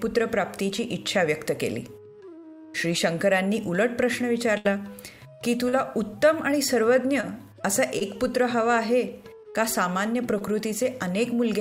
पुत्रप्राप्तीची इच्छा व्यक्त केली श्री शंकरांनी उलट प्रश्न विचारला की तुला उत्तम आणि सर्वज्ञ असा एक पुत्र हवा आहे का सामान्य प्रकृतीचे अनेक मुलगे